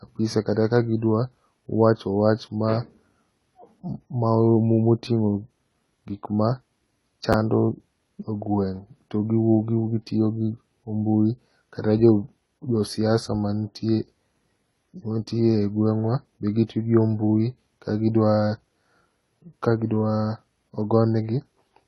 kabisa kata ka gidwa wacho wach mar moting'o gik ma chando jogweng' to gitiyo gi mbui kata jo jo siasa mantie egweng'wa tiyo gi mbui kagidwa kagidwa ogonegi